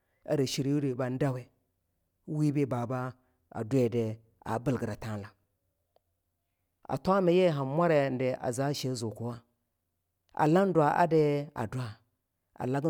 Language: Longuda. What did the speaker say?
ara sheriwudi ban dawi wabi baba a dweda haa bilgira thahla a twamiyii han mwarenida a za sheah zukeahwa a lang dwaadi a dwa, a lagi